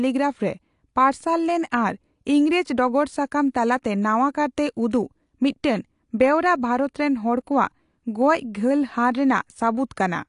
Telegraph ᱨᱮ ᱯᱟᱨᱥᱟᱞᱞᱮᱱ ᱟᱨ ᱤᱝᱨᱮᱡ ᱰᱚᱜᱚᱨ ᱥᱟᱠᱟᱢ ᱛᱟᱞᱟᱛᱮ ᱱᱟᱣᱟ ᱠᱟᱨᱛᱮ ᱩᱫᱩᱜ ᱢᱤᱫᱴᱟᱝ ᱵᱮᱣᱨᱟ ᱵᱷᱟᱨᱚᱛ ᱨᱮᱱ ᱦᱚᱲ ᱠᱚᱣᱟᱜ ᱜᱚᱡᱜᱷᱟᱹᱞ ᱦᱟᱨ ᱨᱮᱱᱟᱜ ᱥᱟᱵᱩᱫ ᱠᱟᱱᱟ ᱾